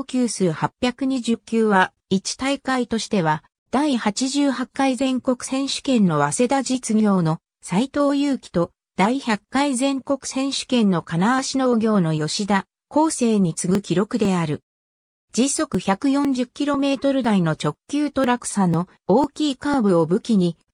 球数820球は、1大会としては、第88回全国選手権の早稲田実業の斎藤祐樹と、第100回全国選手権の金足農業の吉田、後世に次ぐ記録である。時速 140km 台の直球と落差の大きいカーブを武器に、